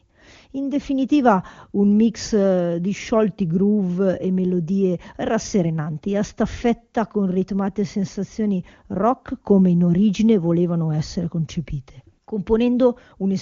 In definitiva un mix eh, di sciolti groove e melodie rasserenanti, a staffetta con ritmate sensazioni rock come in origine volevano essere concepite, componendo